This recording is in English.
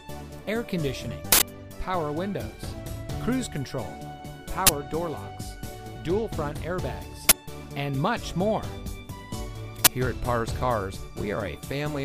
air conditioning, power windows, cruise control, power door locks, dual front airbags, and much more. Here at Pars Cars, we are a family